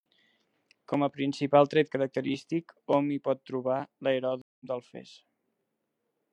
Com a principal tret característic hom hi pot trobar l'Aeròdrom d'Alfés.